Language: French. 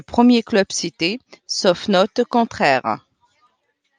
premier club cité, sauf note contraire.